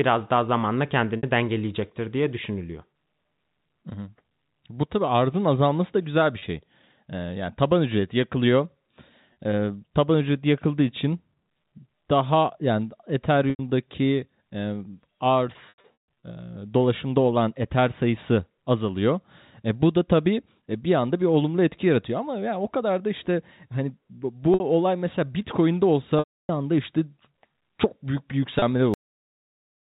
Biraz daha zamanla kendini dengeleyecektir diye düşünülüyor. Hı hı. Bu tabii arzın azalması da güzel bir şey. Ee, yani taban ücret yakılıyor. Ee, taban ücret yakıldığı için daha yani Ethereum'daki e, arz e, dolaşımda olan Ether sayısı azalıyor. E, bu da tabii e, bir anda bir olumlu etki yaratıyor ama yani o kadar da işte hani bu, bu olay mesela Bitcoin'de olsa anda işte çok büyük bir yükselmeler olacak